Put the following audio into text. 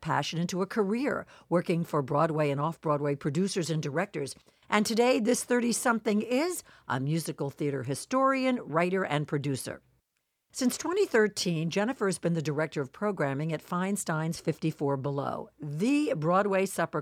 passion into a career working for Broadway and off Broadway producers and directors. And today, this 30 something is a musical theater historian, writer, and producer. Since 2013, Jennifer has been the director of programming at Feinstein's 54 Below, the Broadway supper